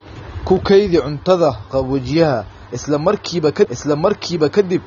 Ku kaydi cuntada qaboojiyaha isla markiiba ka dib